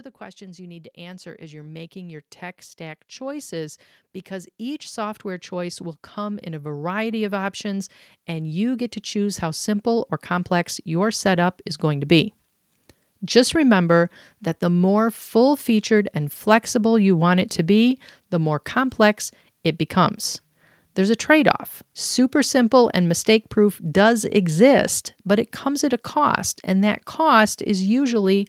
the questions you need to answer as you're making your tech stack choices because each software choice will come in a variety of options and you get to choose how simple or complex your setup is going to be. Just remember that the more full featured and flexible you want it to be, the more complex it becomes. There's a trade off. Super simple and mistake proof does exist, but it comes at a cost, and that cost is usually